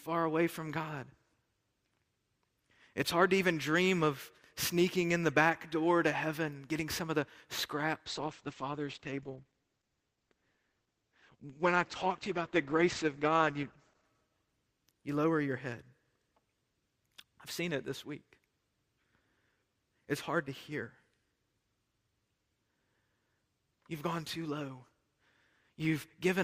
far away from God. It's hard to even dream of sneaking in the back door to heaven, getting some of the scraps off the Father's table. When I talk to you about the grace of God, you, you lower your head. I've seen it this week. It's hard to hear. You've gone too low. You've given